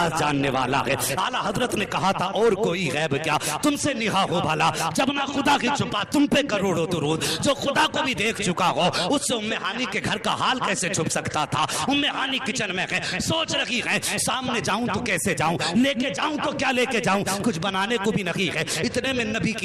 राज जानने वाला है आला हजरत ने कहा था और कोई गैब क्या तुमसे निहा हो भला जब ना खुदा की छुपा तुम पे करोड़ों दुरूद जो खुदा को भी देख चुका हो उससे उम्मे हानी के घर का हाल कैसे छुप सकता था उम्मे हानी किचन में गए सोच रखी है सामने जाऊं तो कैसे जाऊं लेके जाऊं तो क्या लेके जाऊं कुछ बनाने को भी नहीं है इतने में नबी की